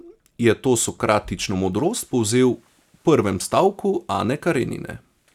je to sokratično modrost povzel v prvem stavku Ane Karenine.